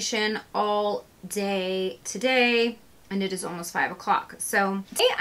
foundation all day today and it is almost five o'clock. So